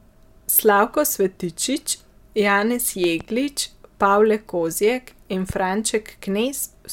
Slavko Svetičič, Janez Jeglič, Pavle Kozjek in Franček Knez,